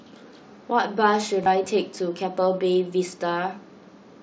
what bus should I take to Keppel Bay Vista